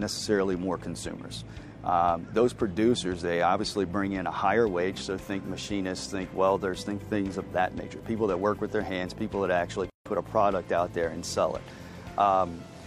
necessarily more consumers. Um, those producers, they obviously bring in a higher wage, so think machinists, think welders, think things of that nature. People that work with their hands, people that actually put a product out there and sell it. Um,